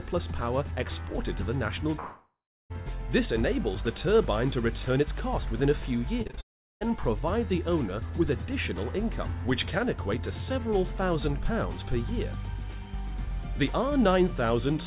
power exported to the national This enables the turbine to return its cost within a few years then provide the owner with additional income, which can equate to several thousand pounds per year. The R9000